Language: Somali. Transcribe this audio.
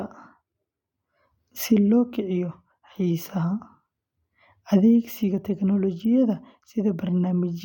si loo kiciyo xiisaha; adeegsiga teknoolojiyadda sida barnaamijyada